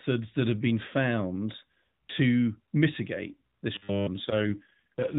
methods that have been found to mitigate this problem. So uh,